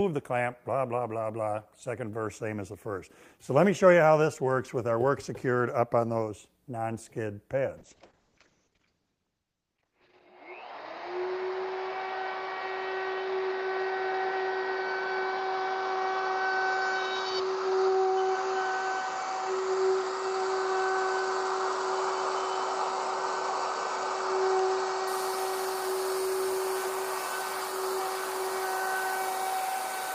move the clamp, blah, blah, blah, blah. Second verse, same as the first. So let me show you how this works with our work secured up on those non-skid pads.